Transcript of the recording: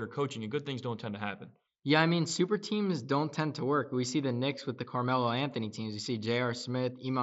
coaching, and good things don't tend to happen. Yeah, I mean, super teams don't tend to work. We see the Knicks with the Carmelo Anthony teams. You see J.R. Smith, Iman